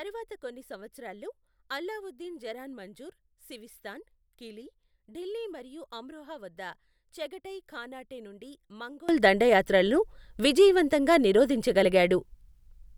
తరువాత కొన్ని సంవత్సరాల్లో, అల్లావుద్దీన్ జరాన్ మంజుర్, సివిస్తాన్, కిలీ, ఢిల్లీ మరియు అమ్రోహా వద్ద చగటై ఖానాటే నుండి మంగోల్ దండయాత్రలను విజయవంతంగా నిరోధించగలిగాడు.